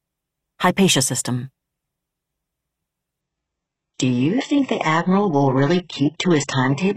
Hypatia System. Do you think the Admiral will really keep to his timetable?